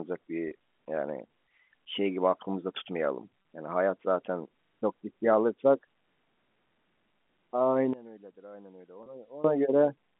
alınacak bir yani şey gibi aklımızda tutmayalım. Yani hayat zaten çok ciddiye alırsak aynen öyledir, aynen öyle. Ona, ona göre